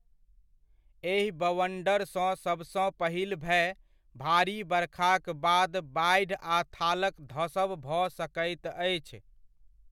एहि बवंडरसँ सबसँ पहिल भय, भारी बरखाक बाद बाढि आ थालक धसब भऽ सकैत अछि।